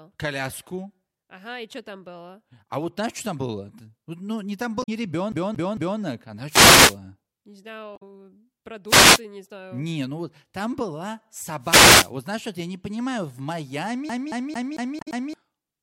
Коляску. Ага, и что там было? А вот знаешь, что там было? Ну, не там был не ребенок, а знаешь, что там было? Не знаю, продукты, не знаю. Не, ну вот там была собака. Вот знаешь, вот я не понимаю, в Майами